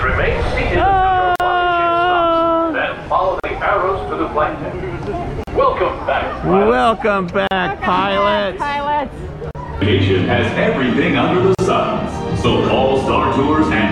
remain seated oh. under watching Then follow the arrows to the flight deck. Welcome back. Pilot. Welcome back, pilots. pilots. Nation has everything under the suns. So call Star Tours and